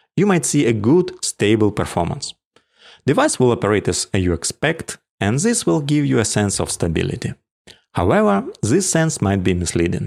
you might see a good, stable performance. Device will operate as you expect, and this will give you a sense of stability. However, this sense might be misleading.